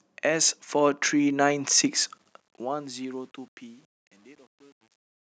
S four three nine six one zero two P and date of birth is